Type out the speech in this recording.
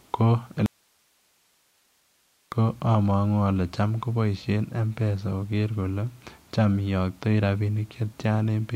ko ko amangu kole cham keboishen mpesa koker kole Tom iyoktoi rabinik cheite siling ata en